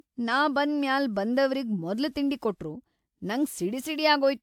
ನಾ ಬಂದ್‌ ಮ್ಯಾಲ್ ಬಂದವ್ರಿಗ ಮೊದ್ಲ್ ತಿಂಡಿ ಕೊಟ್ರು, ನಂಗ್ ಸಿಡಿಸಿಡಿಯಾಗೋಯ್ತು.